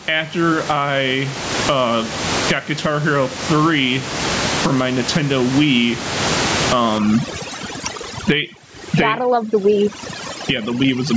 after I uh got Guitar Hero three for my Nintendo Wii, um, they, they gotta love the Wii yeah, the Wii was